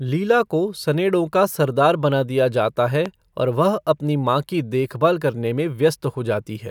लीला को सनेड़ों का सरदार बना दिया जाता है और वह अपनी माँ की देखभाल करने में व्यस्त हो जाती